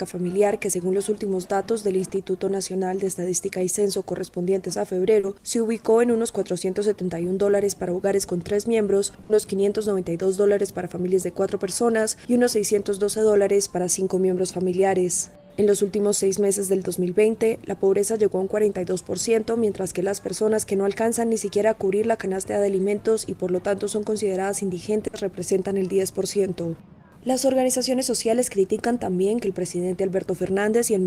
familiar que según los últimos datos del Instituto Nacional de Estadística y Censo correspondientes a febrero se ubicó en unos 471 dólares para hogares con tres miembros, unos 592 dólares para familias de cuatro personas y unos 612 dólares para cinco miembros familiares. En los últimos seis meses del 2020, la pobreza llegó a un 42%, mientras que las personas que no alcanzan ni siquiera a cubrir la canasta de alimentos y por lo tanto son consideradas indigentes representan el 10%. Las organizaciones sociales critican también que el presidente Alberto Fernández y el